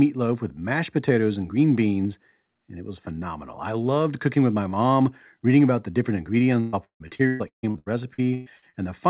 meatloaf with mashed potatoes and green beans, and it was phenomenal. I loved cooking with my mom, reading about the different ingredients off of the material that came with the recipe, and the